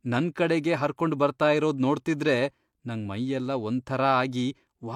ನನ್ ಕಡೆಗೇ ಹರ್ಕೊಂಡ್ ಬರ್ತಾ ಇರೋದ್ ನೋಡ್ತಿದ್ರೆ ನಂಗ್ ಮೈಯೆಲ್ಲ ಒಂಥರಾ ಆಗಿ